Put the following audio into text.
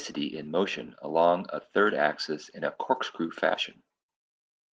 in motion along a third axis in a corkscrew fashion.